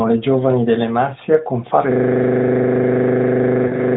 le giovani dell'Emazia, con fare